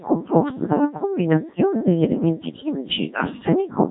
composto dalla combinazione degli elementi chimici arsenico e